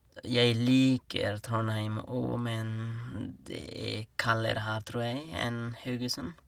Jeg liker Trondheim òg, men det er kaldere her, tror jeg, enn Haugesund.